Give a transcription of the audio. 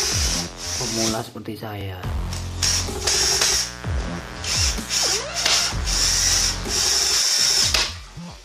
pemula seperti saya